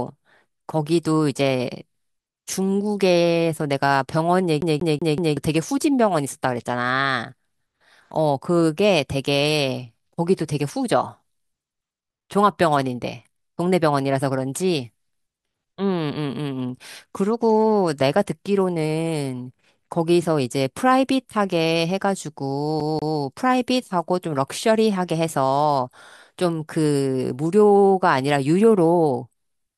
거기도 이제 중국에서 내가 병원 얘기하면서 되게 후진 병원 있었다 그랬잖아. 어, 그게 되게, 거기도 되게 후져. 종합병원인데. 동네 병원이라서 그런지. 응, 응, 응, 응. 그리고 내가 듣기로는 거기서 이제 프라이빗하게 해가지고, 프라이빗하고 좀 럭셔리하게 해서 좀 그 무료가 아니라 유료로